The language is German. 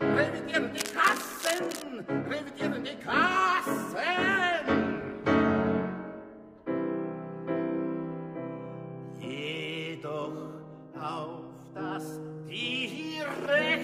revidieren die Kassen, revidieren die Kassen. Jedoch auf das die